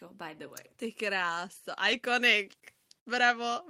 by the way. Ty kráso, iconic. Bravo,